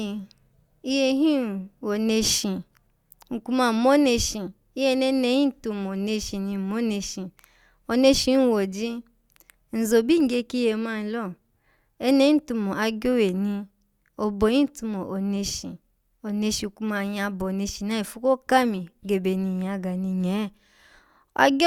iye hin wo oneshi. nkuma nmoneshi iye nene hin tun mo oneshi ni, nmoneshi oneshi hin woji? Nzobingye kiye man lo ene hin tumo agyoweni, abo hin tumo oneshi, oneshi kuma yya boneshi na yifu ko kami gebe ni nyya ga ni nye agyoweni